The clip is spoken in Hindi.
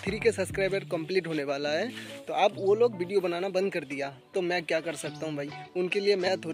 थ्री के सब्सक्राइबर कंप्लीट होने वाला है तो अब वो लोग वीडियो बनाना बंद कर दिया तो मैं क्या कर सकता हूँ भाई उनके लिए मैं थोड़ी